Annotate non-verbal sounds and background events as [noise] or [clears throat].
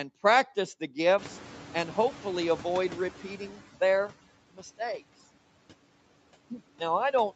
and practice the gifts and hopefully avoid repeating their mistakes. [clears throat] now, I don't